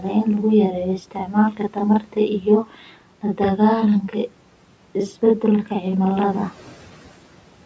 in lagu yareeyo isticmaalka tamarta iyo la dagaallanka isbedelka cimilada.